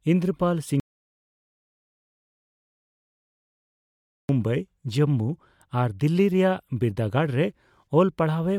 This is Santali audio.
ᱤᱱᱫᱚᱨᱯᱟᱞ ᱥᱤᱝᱦᱚ ᱢᱩᱢᱵᱟᱭ, ᱡᱚᱢᱢᱩ ᱟᱨ ᱫᱤᱞᱞᱤ ᱨᱮᱭᱟᱜ ᱵᱤᱨᱫᱟᱹᱜᱟᱲ ᱨᱮ ᱚᱞ ᱯᱟᱲᱦᱟᱜᱼᱮ